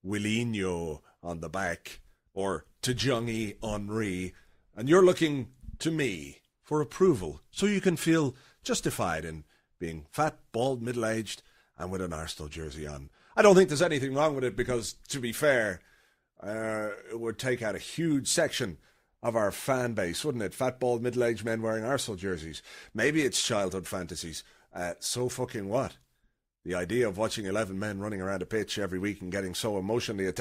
Willinho on the back or Tajongi Henri, and you're looking to me for approval so you can feel justified in being fat, bald, middle aged, and with an Arsenal jersey on. I don't think there's anything wrong with it because, to be fair, uh, it would take out a huge section of our fan base, wouldn't it? Fat, bald, middle aged men wearing Arsenal jerseys. Maybe it's childhood fantasies. Uh, so fucking what? The idea of watching 11 men running around a pitch every week and getting so emotionally